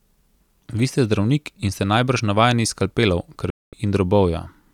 Vi ste zdravnik in ste najbrž navajeni skalpelov, in drobovja.